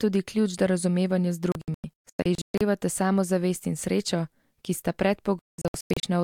tudi ključ do razumevanja z drugimi, saj izžarevate samozavest in srečo, ki sta predpogoj za uspešne